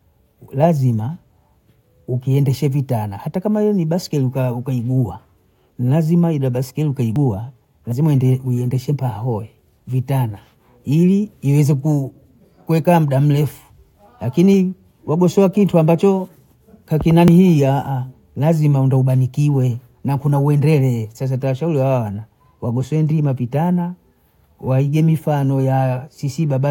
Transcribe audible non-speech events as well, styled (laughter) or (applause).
lazima ukiendeshe vitana, hata kama we ni baiskeli ukaigua ni lazima ile baiskeli ukaigua lazima uiendeshe mpaho vitana ili ieze kuekaa muda mrefu, akini wagosowa kitu ambacho akinanihii (hesitation) lazima wende ufanikiwe na kuna wendelee sasa twawashauri hawa wana wagosowe ndima vitana, waige mifano ya sisi baba